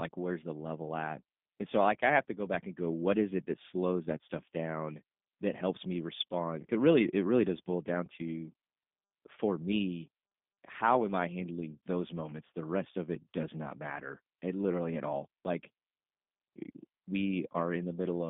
like where's the level at. And so like I have to go back and go, what is it that slows that stuff down that helps me respond? Because really, it really does boil down to for me, how am I handling those moments? The rest of it does not matter. It eh, literally at all. Like eh, we are in the middle